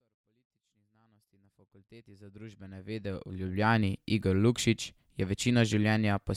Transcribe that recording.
političnih znanosti na Fakulteti za družbene vede v Ljubljani Igor Lukšič je večino življenja